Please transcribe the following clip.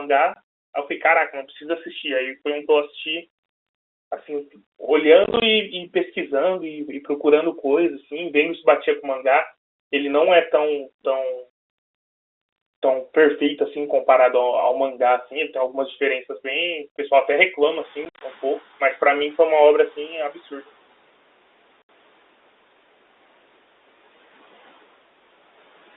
mangá, aí eu falei, caraca, não preciso assistir. Aí foi um que eu assisti, assim, olhando e, e pesquisando e, e procurando coisas, assim, vendo se batia com o mangá. Ele não é tão, tão, tão perfeito, assim, comparado ao, ao mangá, assim. Ele tem algumas diferenças bem... O pessoal até reclama, assim, um pouco. Mas, pra mim, foi uma obra, assim, absurda.